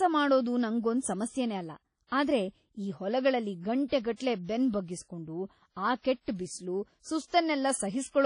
ಮಾಡೋದು ನಂಗೊಂದ್ ಸಮಸ್ಯೆನೆ ಅಲ್ಲ, ಆದ್ರೆ ಆ ಹೊಲಗಳಲ್ಲಿ ಗಂಟೆಗಟ್ಲೆ ಬೆನ್ನ್‌ ಬಗ್ಗಿಸ್ಕೊಂಡು, ಆ ಕೆಟ್ಟ್ ಬಿಸ್ಲು, ಸುಸ್ತನ್ನೆಲ್ಲ